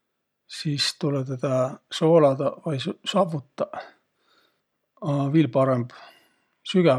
sis tulõ tedä sooladaq vai su- savvutaq, a viil parõmb